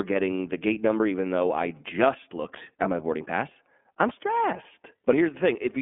forgetting the gate number, even though I just looked at my boarding pass, I'm stressed. But here's the thing if you